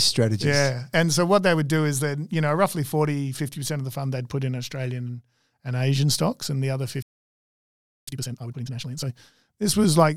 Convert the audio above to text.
strategies. Yeah, and so what they would do is that you know roughly 40, 50 percent of the fund they'd put in Australian and Asian stocks, and the other fifty percent I would put internationally. And so this was like